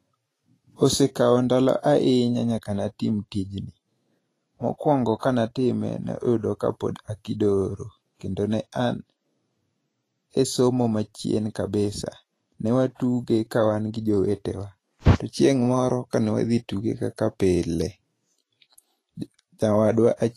Osekawa ndalo ahinya nyaka ne atim tijni. Mokwongo ka ne atime, ne oyudo ka an kidoro. Kendo ne an e somo ma chien kabisa. Ne watuge ka wan gi jowetewa. To chieng' moro ka ne wadhi tuge kaka pile, nyawadwa